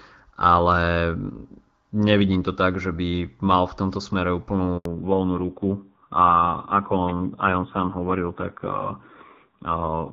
ale nevidím to tak, že by mal v tomto smere úplnú voľnú ruku a ako on, aj on sám hovoril, tak eh, eh,